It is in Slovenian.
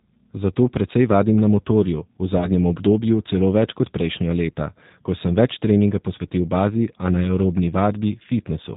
Zato precej vadim na motorju, v zadnjem obdobju celo več kot prejšnja leta, ko sem več treninga posvetil bazi, anaerobni vadbi, fitnesu.